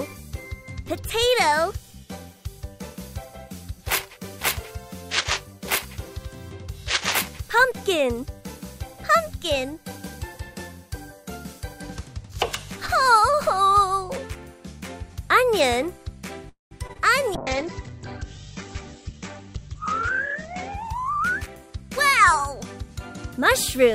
potato. Pumpkin, pumpkin. Oh! Onion, onion. Mushroom